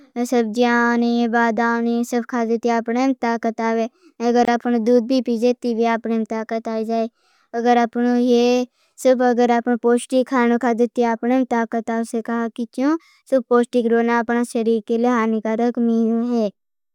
जड़ी नहीं सब खाजे। ते भी अपने शरीब में ताकत आवे। अगर आपने दुद भी पीजे ते भी अपने शरीब में ताकत आवे। अगर आपने पोष्टिक खाणों खाजे। ते भी अपने शरीब में ताकत आवे। सब पोष्टी क्रोट नहीं अपना शरीब के लिए हानिकारक है।